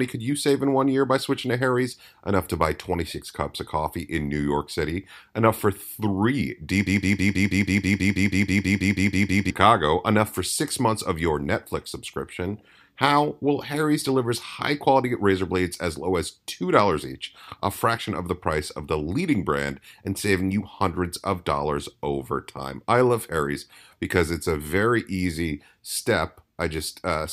could you save in one year by switching to Harry's? Enough to buy 26 cups of coffee in New York City, enough for three deep Chicago, enough for six months of your Netflix subscription, how? Well, Harry's delivers high quality razor blades as low as $2 each, a fraction of the price of the leading brand, and saving you hundreds of dollars over time. I love Harry's because it's a very easy step. I just uh,